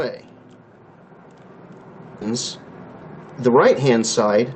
way, means the right-hand side